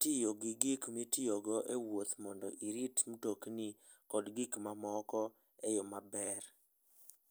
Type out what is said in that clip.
tiyo gi gik mitiyogo e wuoth mondo irit mtoki kod gik mamoko e yo maler.